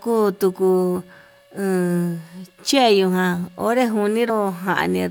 tuku an ycheyuján onre njuniro ján, njani